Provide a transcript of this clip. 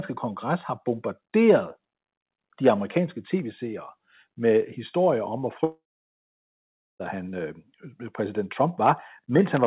kongres har bombarderet de amerikanske tv-seere med historier om, hvor hedder han, øh, præsident Trump var, mens han var